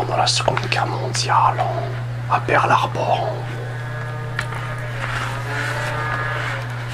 pendant la Seconde Guerre mondiale hein, à Pearl Harbor.